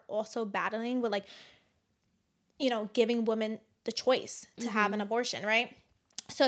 also battling with like, you know, giving women the choice to mm-hmm. have an abortion, right? so